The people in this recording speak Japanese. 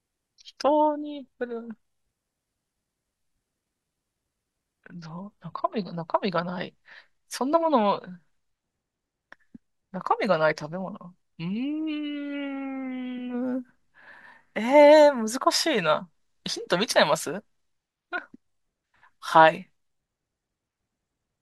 人に、ぶるどう中身が、中身がない。そんなもの、中身がない食べ物。うーん。えー、難しいな。ヒント見ちゃいますはい。